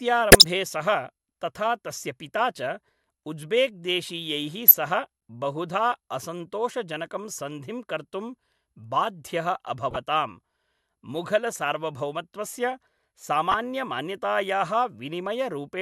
शैत्यारम्भे सः तथा तस्य पिता च उज्बेक् देशीयैः सह बहुधा असन्तोषजनकं सन्धिं कर्तुं बाध्यः अभवताम्, मुघलसार्वभौमत्वस्य सामान्यमान्यतायाः विनिमयरूपेण